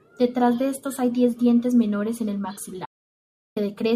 Detrás de estos hay diez dientes menores en el maxilar, que decrecen